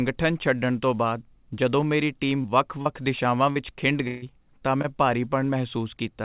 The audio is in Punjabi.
ਸੰਗਠਨ ਛੱਡਣ ਤੋਂ ਬਾਅਦ ਜਦੋਂ ਮੇਰੀ ਟੀਮ ਵੱਖ ਵੱਖ ਦਿਸ਼ਾਵਾਂ ਵਿੱਚ ਖਿੰਡ ਗਈ ਤਾਂ ਮੈਂ ਭਾਰੀਪਣ ਮਹਿਸੂਸ ਕੀਤਾ